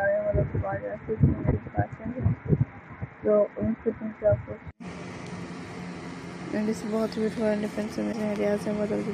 and तो इस बहुत ब्यूटीफुल एंड डिफरेंट इमेज है रियाज अहमद और